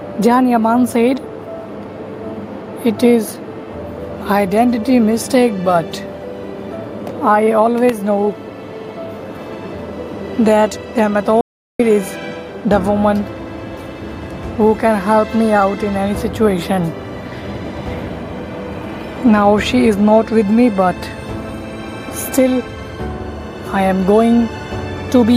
Can Yaman said, It is identity mistake, but I always know that Demet Ozdemir is the woman who can help me out in any situation. Now she is not with me, but still I am going to